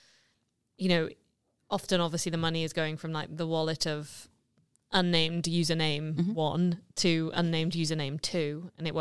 you know, often obviously the money is going from like the wallet of unnamed username mm-hmm. one to unnamed username two, and it